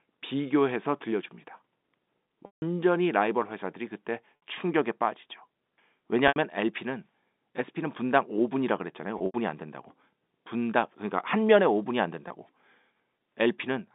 비교해서 들려줍니다. 완전히 라이벌 회사들이 그때 충격에 빠지죠. 왜냐하면 LP는 SP는 분당 5분이라 그랬잖아요. 5분이 안 된다고. 분당 그러니까 한 면에 5분이 안 된다고. LP는